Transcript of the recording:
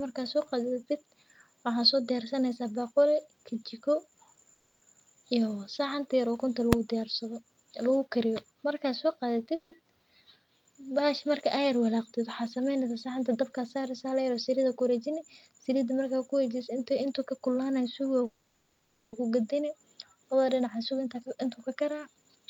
marka saxanta yar oo ukunta yar marka aa yar walaqtid waxaa sameynesa saxanta dabka aya sari kadib waa